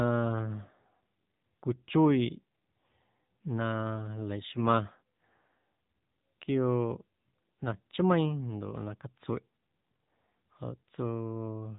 cwichuiiꞌ na nleixmaⁿ quiooꞌ na chmeiiⁿ ndoꞌ na catsueꞌ joꞌ tsuu